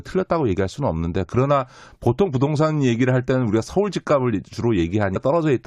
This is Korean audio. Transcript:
틀렸다고 얘기할 수는 없는데 그러나 보통 부동산 얘기를 할 때는 우리가 서울 집값을 주로 얘기하니까 떨어져